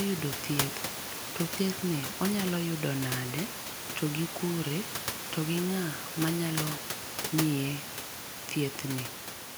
yudo thieth? To thiedhni onyalo yuo nade? To gi kure? to gi ng'a ma nyalo miye thieth ni?